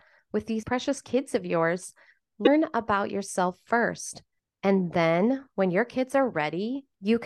with these precious kids of yours, learn about yourself first. And then when your kids are ready, you